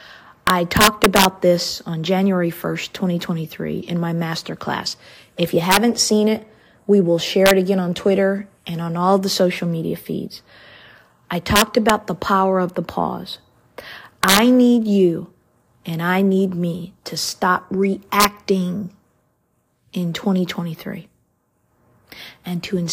I talked about this on January 1st, 2023, in my masterclass. If you haven't seen it, we will share it again on Twitter and on all the social media feeds. I talked about the power of the pause. I need you and I need me to stop reacting in 2023 and to